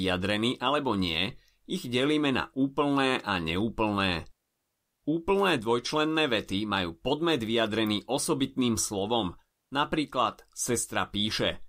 vyjadrený alebo nie, ich delíme na úplné a neúplné. Úplné dvojčlenné vety majú podmed vyjadrený osobitným slovom, napríklad sestra píše.